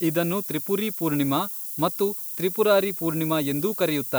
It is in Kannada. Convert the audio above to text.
ಇದನ್ನು ತ್ರಿಪುರೀ ಪೂರ್ಣಿಮಾ ಮತ್ತು ತ್ರಿಪುರಾರಿ ಪೂರ್ಣಿಮಾ ಎಂದೂ ಕರೆಯುತ್ತಾರೆ.